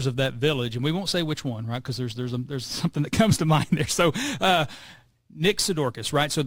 of that village, and we won't say which one, right? Because there's there's a, there's something that comes to mind there. So. Uh, Nick Sidorakis, right? So